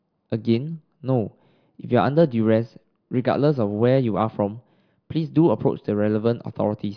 again no if you are under duress regardless of where you are from please do approach the relevant authorities